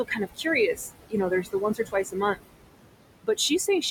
kind of curious, you know, there's the once or twice a month. But she's saying she